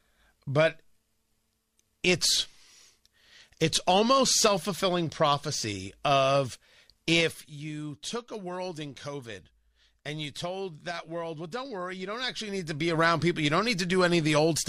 but it's it's almost self fulfilling prophecy of if you took a world in COVID and you told that world, well, don't worry, you don't actually need to be around people, you don't need to do any of the old